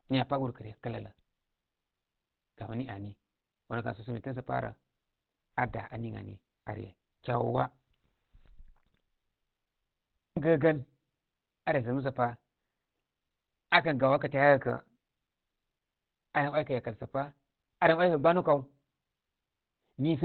niya pat guru kə re kə'lə'lə'. Gam ni ani wanil kan səw sə mi tə'ə sə pa' rə. A də' ən niŋ ani- aa re kyawa. Gəgən aa resə musə pa. Akə gaw akə tyakəgə kə' aa ren 'waykə yakəl sə pa, aa ren 'waykə gbanu kaw. Nisə